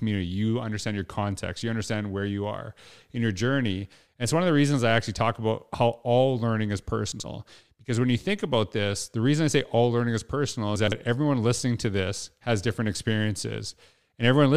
community. You understand your context. You understand where you are in your journey. And it's one of the reasons I actually talk about how all learning is personal. Because when you think about this, the reason I say all learning is personal is that everyone listening to this has different experiences. And everyone